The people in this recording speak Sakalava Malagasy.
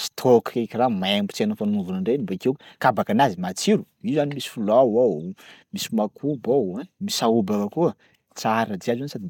stock karaha maimbo tsy hainao ifananaovana ndraiky bakeo kabakanazy matsiro, io zany misy filao ao, misy makobo ao ein, misy sahobaka koa. Tsara jiaby zany sady